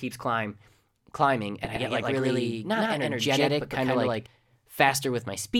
keeps climbing climbing and I get like really not energetic, but kind of like faster with my